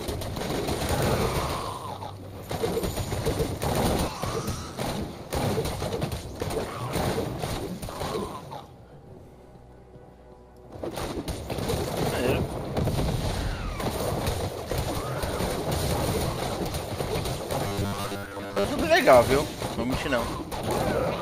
legal, viu? Não vou mentir não.